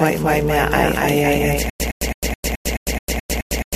Typhoid, my man, I, I, I, Aunty